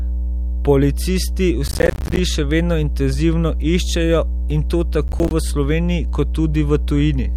Policisti vse tri še vedno intenzivno iščejo, in to tako v Sloveniji kot tudi v tujini.